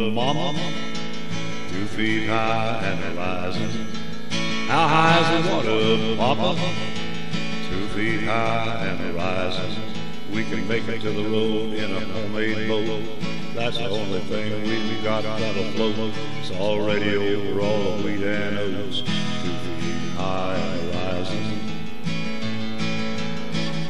mama? Two feet high and rising. How high's the water, papa? Two feet high and rising. We can make it to the road in a homemade boat. That's the only thing we've got that'll float. It's already over all wheat and oats. Two feet high